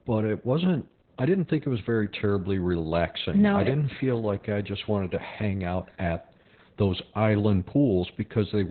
but it wasn't. I didn't think it was very terribly relaxing. No, I didn't feel like I just wanted to hang out at those island pools because they